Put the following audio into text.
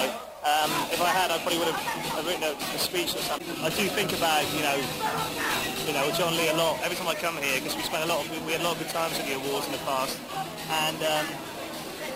Um, if I had, I probably would have written a, a, speech or something. I do think about, you know, you know, Jon Lee a lot every time I come here because we spent a lot of, we had a lot of good times at the awards in the past, and um,